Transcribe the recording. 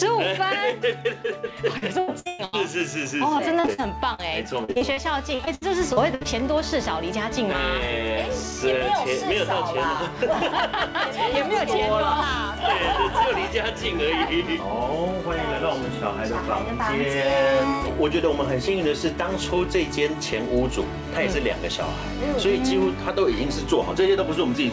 十五分？有这么近哦？是是是是。哦，真的是很棒哎，没错没错，离学校近哎，这就是所谓的钱多。是少离家近啊，没有钱，没有到钱，也没有钱多啦。对，就只有离家近而已。哦，欢迎来到我们小孩的房间。我觉得我们很幸运的是，当初这间前屋主他也是两个小孩，所以几乎他都已经是做好，这些都不是我们自己